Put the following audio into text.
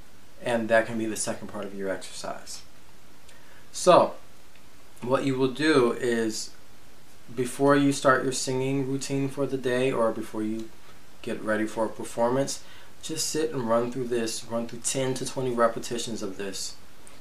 And that can be the second part of your exercise. So, what you will do is before you start your singing routine for the day or before you get ready for a performance, just sit and run through this, run through 10 to 20 repetitions of this.